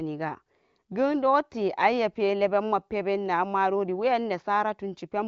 pendona te wayan nasara tunshin penpo